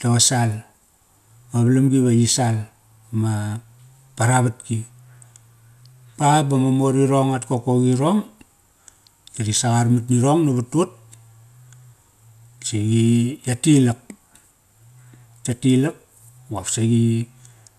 da qa sal. Ma valamgi ve yi sal, vama, para vatki. Ba bama mor irong at kokoqirong, da ri sangarmat nirong navat tut, siqi ya tilak. Ya tilak baqop saqi